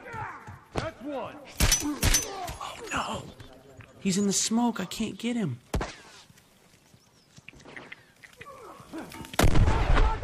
That's one. Oh no! He's in the smoke. I can't get him.